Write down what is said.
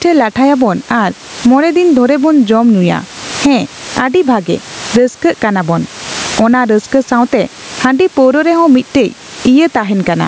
ᱯᱤᱴᱷᱟᱹᱼᱞᱟᱴᱷᱟᱭᱟᱵᱚᱱ ᱟᱨ ᱢᱚᱬᱮ ᱫᱤᱱ ᱫᱷᱚᱨᱮ ᱵᱚᱱ ᱡᱚᱢ ᱧᱩᱜᱼᱟ᱾ ᱦᱮᱸ ᱟᱹᱰᱤ ᱵᱷᱟᱹᱜᱤ᱾ ᱨᱟᱹᱥᱠᱟᱹᱜ ᱠᱟᱱᱟᱵᱚᱱ, ᱚᱱᱟ ᱨᱟᱹᱥᱠᱟᱹ ᱥᱟᱣᱛᱮ ᱦᱟᱺᱰᱤᱼᱯᱟᱹᱣᱨᱟ ᱨᱮᱦᱚᱸ ᱢᱤᱫᱴᱮᱡ ᱤᱭᱟᱹ ᱛᱟᱦᱮᱱ ᱠᱟᱱᱟ᱾